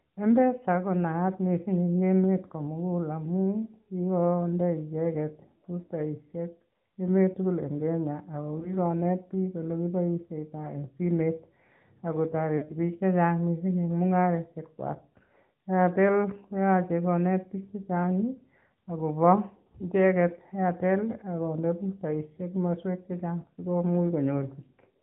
Mpesa ko naat miising en emet ko mugul amu kikonde (boosters) komasweek chechang kikonet biik ole kiboishe simet ako toret biik en mungaret, Airtel ko yoche konet biik che chang akonde (boosters) komaswek chechang sikonai biik.